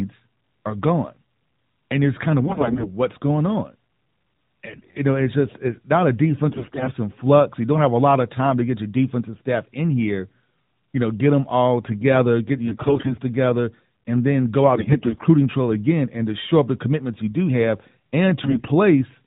are gone, and you just kind of wonder, like, man, what's going on? and you know, it's just it's now the defensive staff's in flux. You don't have a lot of time to get your defensive staff in here. You know, get them all together, get your coaches together, and then go out and hit the recruiting trail again and to show up the commitments you do have and to replace